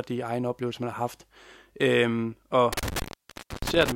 de egne oplevelser, man har haft. Øhm, og den, vil